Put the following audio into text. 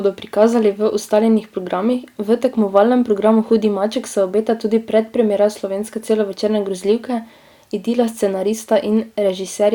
bodo prikazali v ustaljenih programih, v tekmovalnem programu hudi maček se obeta tudi predpremiera slovenske celovečerne grozljivke Idila scenarista in režiserja